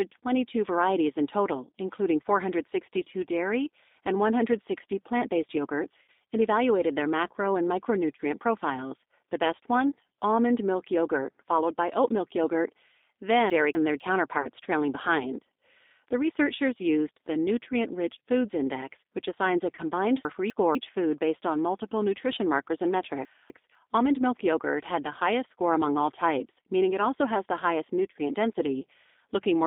622 varieties in total, including 462 dairy and 160 plant based yogurts, and evaluated their macro and micronutrient profiles. The best one? Almond milk yogurt, followed by oat milk yogurt, then their dairy counterparts trailing behind. The researchers used the Nutrient Rich Foods Index, which assigns a combined score for each food based on multiple nutrition markers and metrics. Almond milk yogurt had the highest score among all types, meaning it also has the highest nutrient density. Looking more